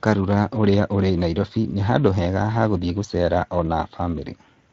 Karura ũrĩa ũrĩ Nairobi nĩ handũ hega ha gũthiĩ guceera o na bamĩrĩ